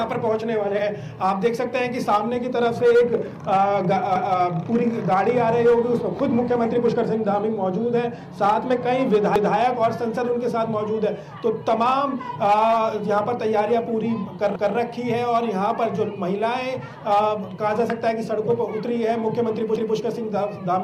पर पहुंचने वाले हैं आप देख सकते हैं कि सामने की तरफ से एक पूरी गाड़ी आ रही होगी उसमें खुद मुख्यमंत्री पुष्कर सिंह धामी मौजूद हैं साथ में कई विधायक और संसद उनके साथ मौजूद है तो तमाम यहाँ पर तैयारियाँ पूरी कर रखी है और यहाँ पर जो महिलाएं कहा जा सकता है कि सड़कों पर उतरी है मुख्यमंत्री पुष्कर सिंह धामी